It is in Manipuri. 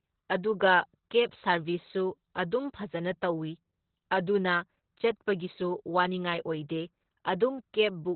ꯑꯗꯨꯒ ꯀꯦꯕ ꯁꯔꯕꯤꯁꯁꯨ ꯑꯗꯨꯝ ꯐꯖꯅ ꯇꯧꯢ, ꯑꯗꯨꯅ ꯆꯠꯄꯒꯤꯁꯨ ꯋꯥꯅꯤꯡꯉꯥꯏ ꯑꯣꯏꯗꯦ, ꯑꯗꯨꯝ ꯀꯦꯕ ꯕꯨꯛ